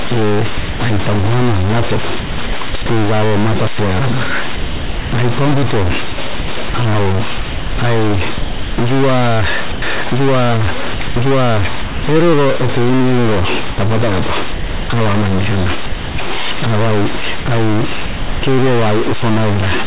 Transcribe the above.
ai pambuhona maketo school jawo martys rehera ai pambuto awo ae jua jua jua eroro eto eni eroro tapa ta eto awa ma ani ehona awai keriewai ufona evera